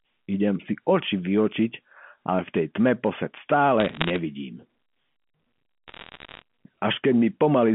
Idem si oči vyočiť, ale v tej tme posed stále nevidím. Až keď mi pomaly